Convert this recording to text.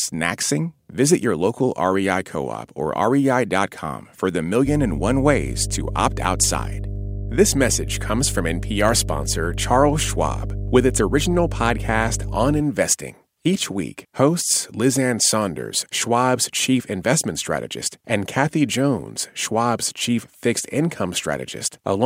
snacksing. Visit your local REI co op or rei.com for the million and one ways to opt outside. This message comes from NPR sponsor Charles Schwab with its original podcast on investing. Each week, hosts Liz Ann Sonders, Schwab's chief investment strategist, and Kathy Jones, Schwab's chief fixed income strategist, along